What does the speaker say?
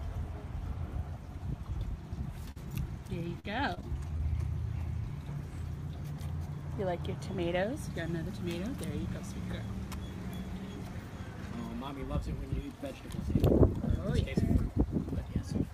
There you go. You like your tomatoes? You got another tomato? There you go, sweet girl. Oh, mommy loves it when you eat vegetables. Oh, yeah. Fruit, yes.